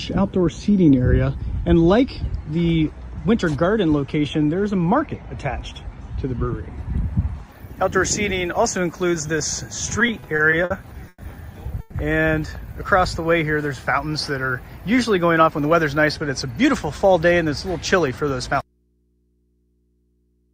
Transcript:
outdoor seating area, and like the Winter Garden location, there's a market attached to the brewery. Outdoor seating also includes this street area and across the way here, there's fountains that are usually going off when the weather's nice, but it's a beautiful fall day and it's a little chilly for those fountains.